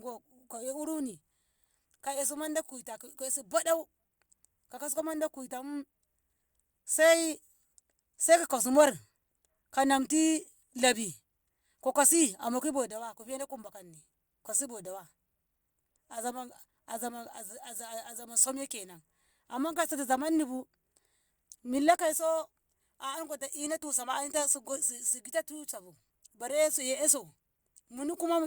ko'e urini ko esi Manda ki kuita ko ko esi ba'dau ko kasko Manda ki kuitamu Sai Sai ko kas morr ko namtu labi ko Kasi a moki bo dawa kofena kumba kanni komoki mo dawa azaman azaman aza azaman somye kenan Amma kauso na zaman nibu Milla kaiso a ankota Ina tusa ma ankota sisi si Gita tusabu bare su'e eso Muni Kuma mu